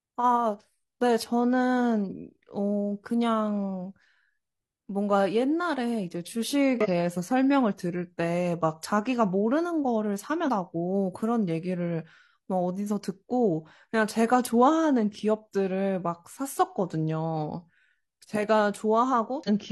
아, 네, 저는, 어, 그냥 뭔가 옛날에 이제 주식에 대해서 설명을 들을 때 막 자기가 모르는 거를 사면 된다고 그런 얘기를 뭐 어디서 듣고 그냥 제가 좋아하는 기업들을 막 샀었거든요. 제가 좋아하고 있는